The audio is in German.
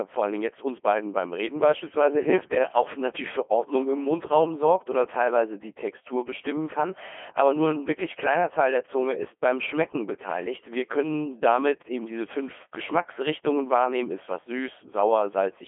vor allen Dingen jetzt uns beiden beim Reden beispielsweise hilft, ja. der auch natürlich für Ordnung im Mundraum sorgt oder teilweise die Textur bestimmen kann. Aber nur ein wirklich kleiner Teil der Zunge ist beim Schmecken beteiligt. Wir können damit eben diese fünf Geschmacksrichtungen wahrnehmen. Ist was süß, sauer, salzig,